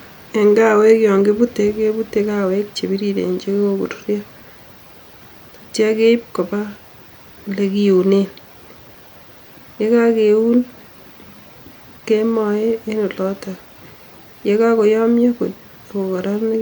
en kaweek yon kibute kebute kaweek che biriren che kokoruryo, atya keib koba lekiunen, yekakeun kemae en olotok ,yekakoyomyo kokororonekitun